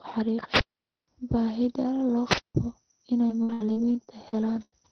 ka xariiqay baahida loo qabo in macallimiintu helaan